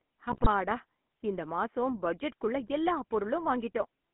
அப்பாடா, இந்த மாசம் பட்ஜெட் குள்ள எல்லா பொருளும் வாங்கிட்டோம்.